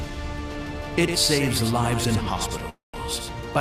It saves lives in hospitals by